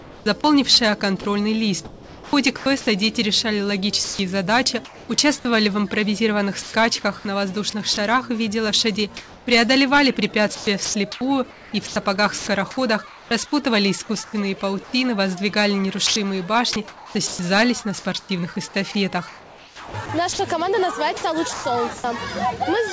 заполнившая контрольный лист – в ходе квеста дети решали логические задачи, участвовали в импровизированных скачках на воздушных шарах в виде лошади, преодолевали препятствия вслепую и в сапогах-скороходах, распутывали искусственные паутины, воздвигали нерушимые башни, состязались на спортивных эстафетах. Наша команда называется «Луч солнца». Мы